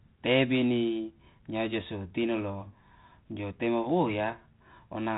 itebini nyawa jo suwutino lo jo temo wo ya ona